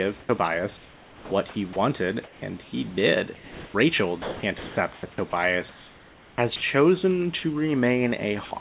give Tobias what he wanted, and he did. It's Rachel that can't accept that Tobias has chosen to remain a hawk,